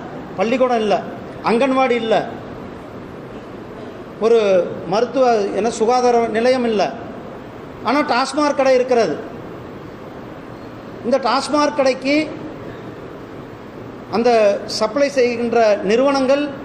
பள்ளிக்கூடம் இல்லை அங்கன்வாடி இல்லை ஒரு மருத்துவ என்ன சுகாதார நிலையம் இல்லை ஆனால் டாஸ்மார்க் கடை இருக்கிறது இந்த டாஸ்மார்க் கடைக்கு அந்த சப்ளை செய்கின்ற நிறுவனங்கள்